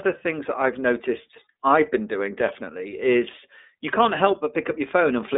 the things that I've noticed I've been doing definitely is you can't help but pick up your phone and flick